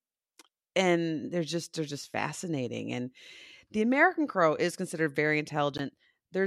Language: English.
and they're just they're just fascinating. And the American crow is considered very intelligent. There's